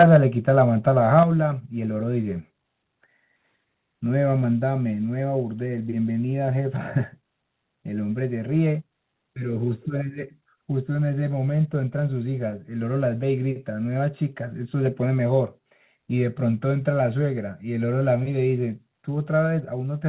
le quita la manta a la jaula y el loro dice, nueva mandame, nueva burdel, bienvenida jefa. El hombre se ríe, pero justo en ese, justo en ese momento entran sus hijas. El loro las ve y grita, nuevas chicas, esto se pone mejor. Y de pronto entra la suegra y el loro la mira y dice, tú otra vez, aún no te